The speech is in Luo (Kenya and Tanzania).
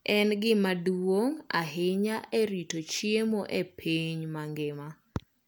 en gima duong' ahinya e rito chiemo e piny mangima.